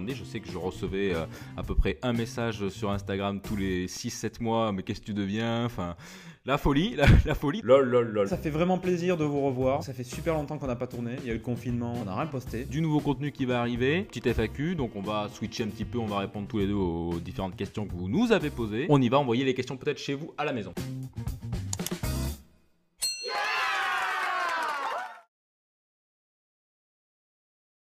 je sais que je recevais à peu près un message sur Instagram tous les 6-7 mois, mais qu'est-ce que tu deviens Enfin, la folie, la, folie. Lol, lol, lol. Ça fait vraiment plaisir de vous revoir. Ça fait super longtemps qu'on n'a pas tourné. Il y a eu le confinement, on n'a rien posté. Du nouveau contenu qui va arriver, petite FAQ. Donc on va switcher un petit peu, on va répondre tous les deux aux différentes questions que vous nous avez posées. On y va, envoyer les questions peut-être chez vous à la maison.